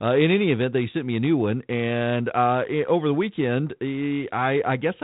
Uh, in any event, they sent me a new one, and uh, over the weekend, eh, I, I guess